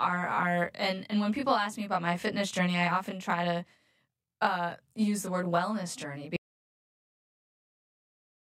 our our and and when people ask me about my fitness journey, I often try to uh, use the word wellness journey